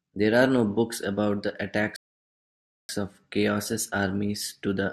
There are no books about the attacks of Chaos's armies to the